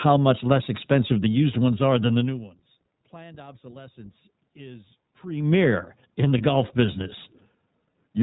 how much less expensive the used ones are than the new ones. Planned obsolescence is premier in the golf business. You're